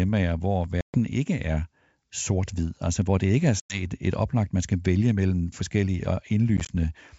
dilemmaer, hvor verden ikke er sort-hvid. Altså hvor det ikke er sådan et, et oplagt, man skal vælge mellem forskellige og indlysende øh,